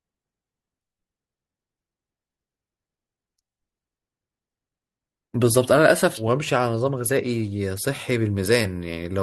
بالظبط انا للاسف وامشي على نظام غذائي صحي بالميزان يعني اللي